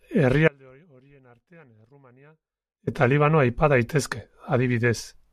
Herrialde eta Libano aipa daitezke, adibidez.